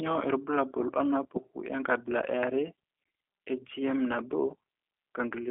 irbulabul onaapuku enkabila eare eGMnabo